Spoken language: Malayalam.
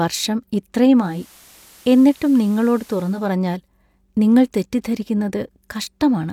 വര്‍ഷം ഇത്രയുമായി. എന്നിട്ടും നിങ്ങളോടു തുറന്നുപറഞ്ഞാല്‍ നിങ്ങൾ തെറ്റിദ്ധരിക്കുന്നത് കഷ്ടമാണ്.